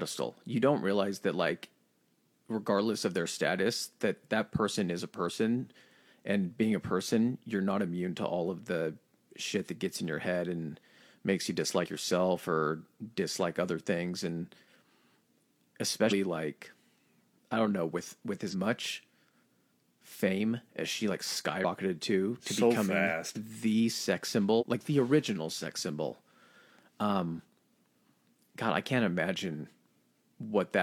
pedestal. You don't realize that like regardless of their status, that that person is a person, and being a person, you're not immune to all of the shit that gets in your head and makes you dislike yourself or dislike other things, and especially like, I don't know, with with as much fame as she like skyrocketed to to so becoming the sex symbol, like the original sex symbol. Um, God, I can't imagine what